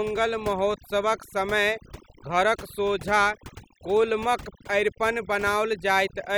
पोङ्गल महोत्सवक समय घरक सोझाँ कोलमक अरिपन बनाओल जाइत